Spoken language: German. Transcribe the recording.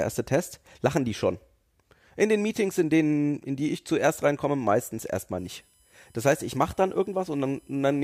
erste Test, lachen die schon. In den Meetings, in denen, in die ich zuerst reinkomme, meistens erstmal nicht. Das heißt, ich mache dann irgendwas und dann, und dann